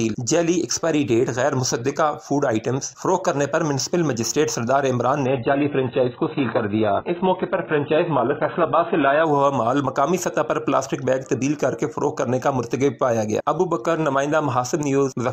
seal जैली expiry date गैर मुसदा फूड आइटम्स फरोख करने पर म्यूनसिपल मजिस्ट्रेट सरदार इमरान ने जाली फ्रेंचाइज को सील कर दिया इस मौके पर फ्रेंचाइज मालिक फैसलाबाद से लाया हुआ माल मकामी सतह पर प्लास्टिक बैग तब्दील करके फरोख करने का मुर्तगब पाया गया अबू बकर नुमाइंदा महासब न्यूज